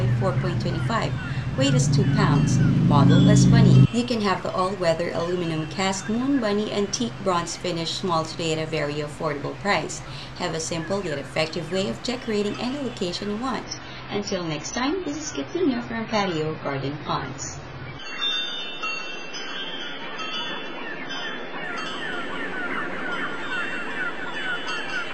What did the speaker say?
4.25 weight is 2 pounds, model is bunny. You can have the all-weather aluminum cast moon bunny antique bronze finish small today at a very affordable price. Have a simple yet effective way of decorating any location you want. Until next time, this is Katrina from Patio Garden Ponds.